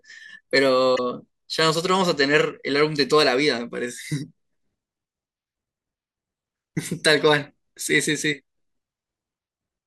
Pero ya nosotros vamos a tener el álbum de toda la vida, me parece. Tal cual. Sí, sí, sí.